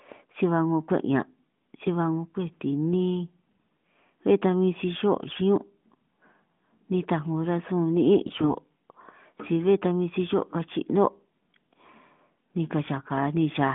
si ba 'ngo kwej 'ñan', si ba 'ngo kwej tini bé ta min si xo' xiñún' nitaj 'ngo rasun ni'ín' xo' si bé ta bin si xo' kachi' 'no', ni ka'anj chaka ni xa